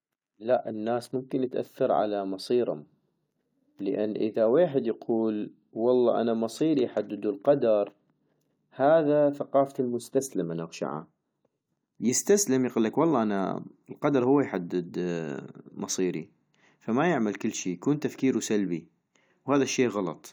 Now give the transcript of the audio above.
لأ الناس ممكن تأثر على مصيرم - لان اذا ويحد يقول والله انا مصيري يحددو القدر، هذا ثقافة المستسلم انا اغشعا ، يستسلم يقول والله القدر هو يحدد مصيري فما يعمل كلشي يكون تفكيرو سلبي ، وهذا الشي غلط